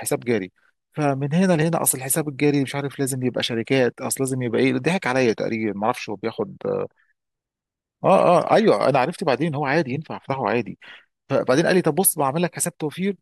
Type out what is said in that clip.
حساب جاري فمن هنا لهنا اصل الحساب الجاري مش عارف لازم يبقى شركات اصل لازم يبقى ايه ضحك عليا تقريبا ما اعرفش هو بياخد آه، اه اه ايوه انا عرفت بعدين إن هو عادي ينفع افتحه عادي فبعدين قال لي طب بص بعمل لك حساب توفير